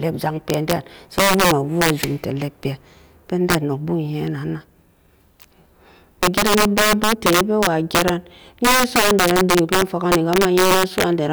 lepjangpeen den sai wume woogjumde leppen pendennog bo in-nyenan-nan negerani ba'anbute ebewa geran nye su'an deran dingipen fagganiga imma nyenan su'an deran